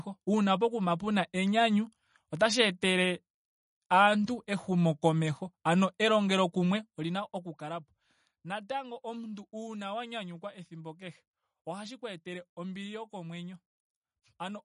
uuna pokuma pena enyanyu otashi etele aantu ehumokomeho. Ano elongelokumwe olina oku kalapo. Natango omuntu uuna wa nyanyukwa ethimbo kehe ohashi ku etele ombili yokomwenyo. ano